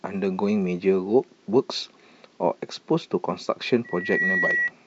undergoing major goal works or exposed to construction projects nearby